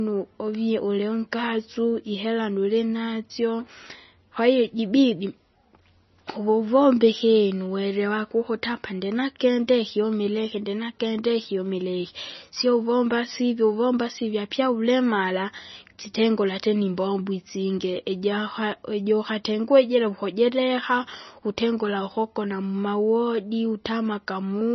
uvie ulienkasu, ihera nulinasyo, kwahiyo jibidi, uvuvomba ikinu werewaga ukuti apa ndinakende kyumile iki ndinakende kyumire iki. Sio uvomba sivyo uvomba sivyo apia ulemara, sitengura ati nimbombo isinge, iajuka ijoukatengue jira ukujileka, utengura ukugona mmawodi, utamaka